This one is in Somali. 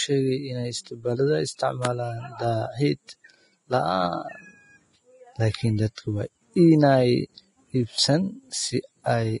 sheegay in Isbitaaladu ay isticmaalaan daahid la'aan laakiin dadku waa in aanay iibsan si ay